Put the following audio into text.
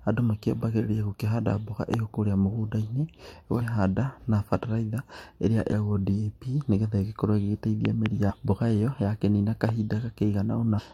andũ makĩambagĩrĩria gũkĩhanada mboga ĩrĩo kuurĩa mũgũnda-inĩ, ũgakĩmĩhanda na bataraitha ĩrĩa igĩitagwo DAP, nĩgetha ĩgĩkorwo ĩgĩgĩteithia mĩri Mboga ĩyo yakĩnina kahinda gakĩigana ona,